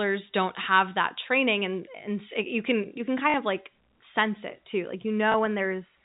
don't have that training and and you can you can kind of like sense it too like you know when there's